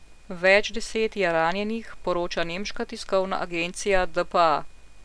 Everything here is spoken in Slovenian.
Več deset je ranjenih, poroča nemška tiskovna agencija dpa.